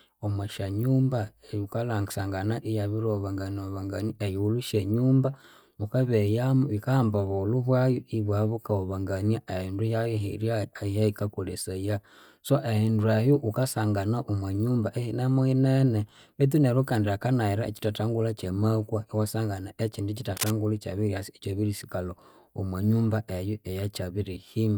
omwasyanyumba wukanasangana ibyabiriwobengania wobengania eyiwulu sye nyumba wukabyeghayamu bikahamba obuwulhu bwayu iyayikawobyengania ehindu hyayu hirya ehyayikakolesaya so ehindu ehyo wukasangana omwanyumba ihinemu hinene. Betu kandi hakinayira ekyitatangulha kyamakwa iwasangana ekyindi kyithathangulha ikyabiryasa ikyabirisyikalha omwanyumba eyu eyakyabirihimba